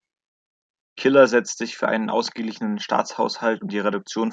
Killer setzt sich für einen ausgeglichenen Staatshaushalt und die Reduktion